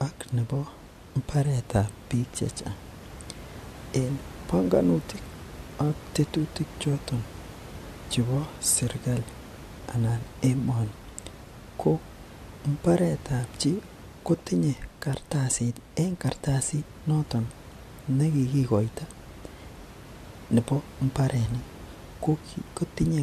ak nebo mbaretab biik chechang en bongonutik ak tetutik chotok chebo serkali anan emoni ko mbaretab chii kotinye kartasit en kartasit noton nekikikoito nebo mbarenik kotinye